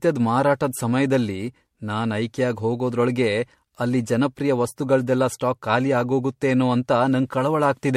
ಮಾರಾಟದ್ ಸಮಯ್ದಲ್ಲಿ ನಾನ್ ಐಕಿಯಾಗ್ ಹೋಗೋದ್ರೊಳಗೇ ಅಲ್ಲಿ ಜನಪ್ರಿಯ ವಸ್ತುಗಳ್ದೆಲ್ಲ ಸ್ಟಾಕ್ ಖಾಲಿ ಆಗೋಗತ್ತೇನೋ ಅಂತ ನಂಗ್ ಕಳವಳ ಆಗ್ತಿದೆ.